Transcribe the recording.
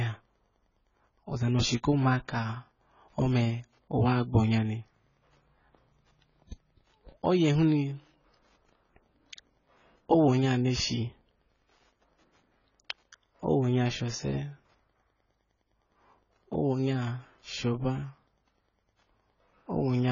oaz na shi koma ka moe owa ogbonya ni oyehini owo nya neshi owo nya shse owonya shoba owonya